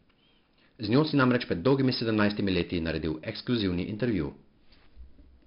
Z njo si namreč pred dolgimi sedemnajstimi leti naredil ekskluzivni intervju.